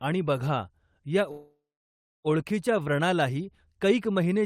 आणि बघा, या ओळखीच्या व्रणालाही कैक महिने